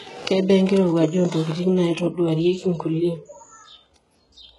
Kebaa enkirowuaj oo ntokitin naaitoduaarieki nkulie.